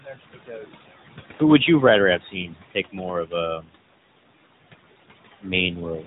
there just because. Who would you rather have seen take more of a main role?